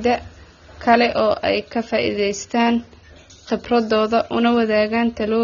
kale oo ay ka faa’iidaystaan khibradooda una wadaagaan